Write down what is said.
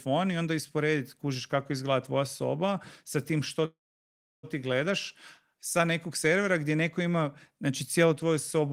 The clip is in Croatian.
telefon i onda isporediti, kužiš kako izgleda tvoja soba sa tim što ti gledaš sa nekog servera gdje neko ima znači, cijelu tvoju sobu